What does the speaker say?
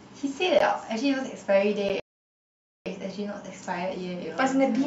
he said liao actually those expiry date is actually not expired yet you know it's kind